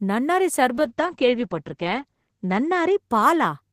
நன்னாரி சர்பத் தான் கேள்விப் பட்டிருக்கேன். நன்னாரி பாலா?